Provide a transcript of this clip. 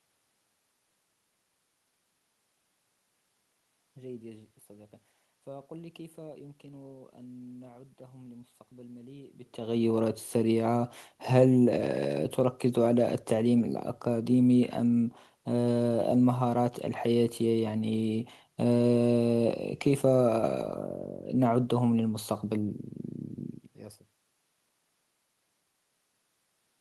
جيد يا ج- صديقي فقل لي كيف يمكن أن نعدهم لمستقبل مليء بالتغيرات السريعة هل آه، تركز على التعليم الأكاديمي أم آه، المهارات الحياتية يعني آه، كيف آه، نعدهم للمستقبل يا صديقي